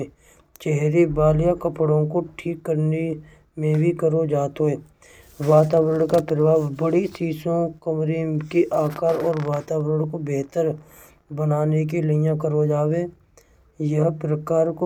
शहरी बली कपड़ों को ठीक करने में भी करो जातो है। वातावरण का प्रभाव बड़े शीशों कमरे को आकार और वातावरण को बेहतर बनाने के लिए करो जावै। यह प्रकार को